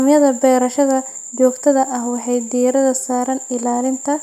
Nidaamyada beerashada joogtada ah waxay diiradda saaraan ilaalinta